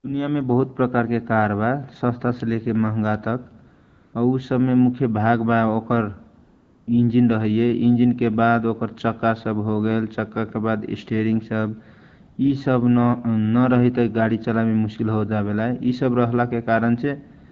दुनियामे बहुत प्रकार के कारबा सास्ता छे लेकर महंगा तक उसवमे मुख्य भागवा ओकर इन्जीन रहईए चक्का के बाद स्टेरिङ सव इसव नरही त गाडी चलायल। मुस्कील हो वेला यि सब रहला के कारण